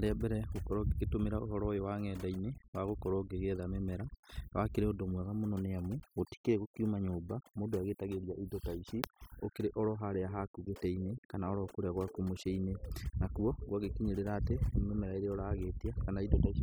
rĩa mbere gũkorwo ngĩgĩtũmĩra ũhoro ũyũ wa nenda-inĩ wa gũkorwo ngĩgĩetha mĩmera, wakĩrĩ ũndũ mwega mũno nĩ amu, gũtikĩrĩ gũkiuma nyũmba, mũndũ agĩtagĩria indo ta ici ũkĩrĩ o harĩa haku gĩtĩ-inĩ kana o ro kũrĩa gwaku mũciĩ-inĩ, nakuo gwagĩkinyĩrĩra atĩ mĩmera ĩrĩa ũragĩtia kana indo ta ici